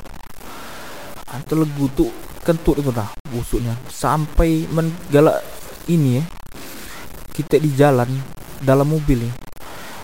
antelegu tu kenutnyo tuna bosok nian sampai galak ini e kitek dijalan dalam mobel ni